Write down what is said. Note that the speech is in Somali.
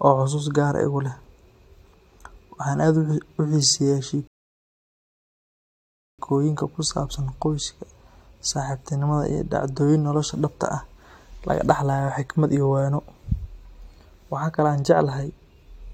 oo xasuus gaar ah igu leh. Waxaan aad u xiiseeyaa sheekooyinka ku saabsan qoyska, saaxiibtinimada, iyo dhacdooyin nolosha dhabta ah laga dhaxlayo xikmad iyo waano. Waxa kale oo aan jeclahay